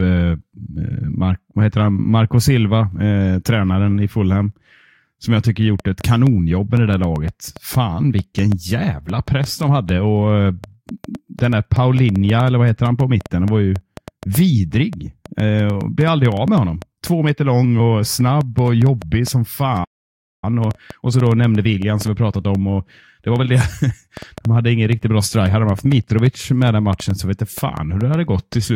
eh, eh, Mark, vad heter han? Marco Silva, eh, tränaren i Fulham, som jag tycker gjort ett kanonjobb med det där laget. Fan vilken jävla press de hade och eh, den där Paulinha, eller vad heter han på mitten, var ju vidrig. Eh, blev aldrig av med honom. Två meter lång och snabb och jobbig som fan. Och, och så då nämnde William som vi pratat om och det var väl det. De hade ingen riktigt bra strike. Hade de haft Mitrovic med den matchen så vet fan hur det hade gått till slut.